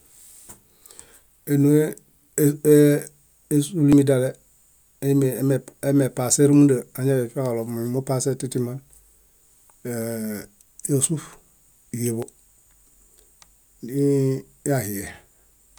Énoe esunimi dale eimi emepasetiare añadifiaġalo mimupase tiare yásuh ɦieḃo niyaɦie.